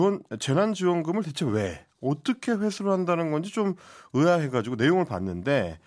지원 재난 지원금을 대체 왜 어떻게 회수를 한다는 건지 좀 의아해가지고 내용을 봤는데